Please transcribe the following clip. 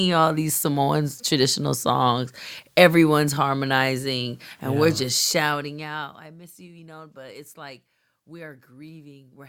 all these Samoans traditional songs. Everyone's harmonizing and yeah. we're just shouting out, I miss you, you know, but it's like we are grieving, we're